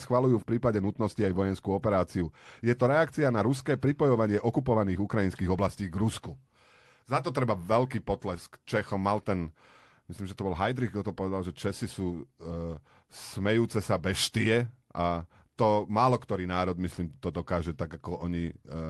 schvalujú v prípade nutnosti aj vojenskú operáciu. Je to reakcia na ruské pripojovanie okupovaných ukrajinských oblastí k Rusku. Za to treba veľký potlesk. Čechom mal ten, myslím, že to bol Heidrich, kto to povedal, že Česi sú e, smejúce sa beštie a to málo ktorý národ, myslím, to dokáže tak, ako oni... E,